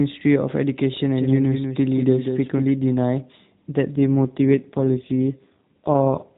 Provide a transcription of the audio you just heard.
ministry of education and university leaders frequently deny that they motivate policy or